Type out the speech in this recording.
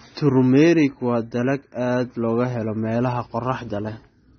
Turmeric waa dalag aad looga helo meelaha qoraxda leh.